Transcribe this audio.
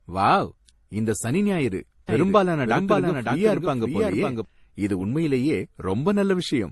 Wow! இந்த சனி ஞாயிறு பெரும்பாலான டாக்டருங்க ஃப்ரீயா இருப்பாங்க போலயே, இது உண்மையிலேயே ரொம்ப நல்ல விஷயம்